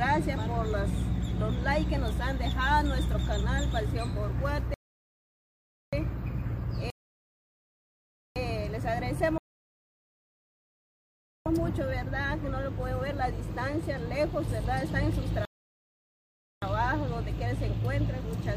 gracias por las, los likes que nos han dejado nuestro canal Pasión por Guate. Eh, les agradecemos mucho, ¿verdad? Que no lo puedo ver la distancia, lejos, ¿verdad? Están en sus trabajos, donde quieran se encuentren. Muchas